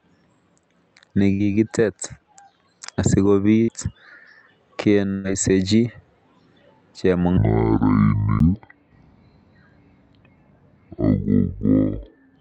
nekikitet asikobitbkenaisechi chemungarainik akobo